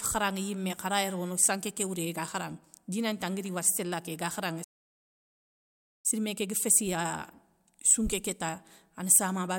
kharanŋa yimé kharay rono sanké wouré iga kharanŋa dinanti anguéri sélé ké iga kharanŋa sirimé kégua féssiya, sounké ké ta ana samaba